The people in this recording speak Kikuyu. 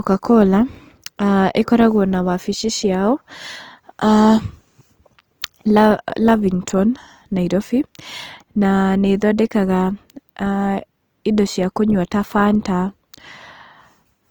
Coca-Cola ĩkoragwo na wabici ciao Lavingto Nairobi, na nĩ ĩthondekaga indo cia kũnyua ta Fanta,